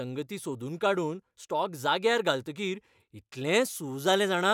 विसंगती सोदून काडून स्टॉक जाग्यार घालतकीर इतलें सू जालें जाणा.